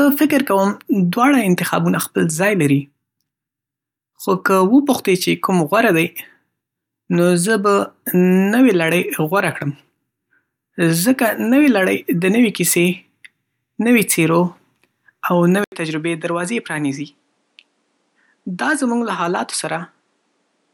فکر کوم دواړه انتخابونه خپل ځای لري، خو که وپوښتې چې کوم غوره دی، نو زه به نوې لړۍ غوره کړم. ځکه نوې لړۍ د نوې کیسې، نوې څېرو، او نوې تجربې دروازې پرانیزي. دا موږ له حالاتو سره